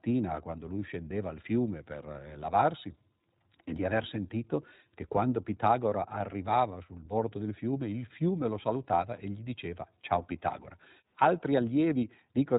mattina quando lui scendeva al fiume per eh, lavarsi e di aver sentito che quando Pitagora arrivava sul bordo del fiume, il fiume lo salutava e gli diceva ciao Pitagora. Altri allievi dicono